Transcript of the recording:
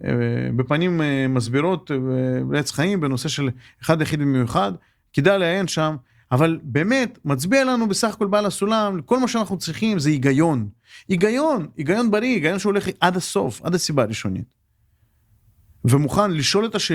אה, בפנים אה, מסבירות לעץ חיים בנושא של אחד יחיד במיוחד, כדאי לעיין שם, אבל באמת מצביע לנו בסך הכל בעל הסולם, כל מה שאנחנו צריכים זה היגיון. היגיון, היגיון בריא, היגיון שהולך עד הסוף, עד הסיבה הראשונית. ומוכן לשאול את